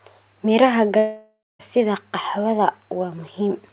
Midhaha sida qaxwada waa muhiim.